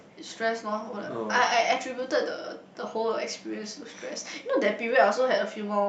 distress lor what uh I I attributed the the whole experience with stress you know that period I also had a few more